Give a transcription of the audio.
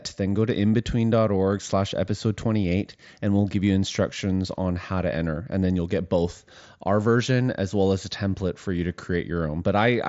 then go to IMbetween.org slash episode 28 and we'll give you instructions on how to enter. And then you'll get both our version as well as a template for you to create your own. But I I